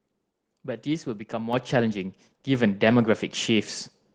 but this will become more challenging given demographic shifts